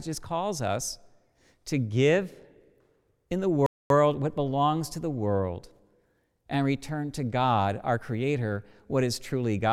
is calls us to give in the world what belongs to the world and return to God, our Creator, what is truly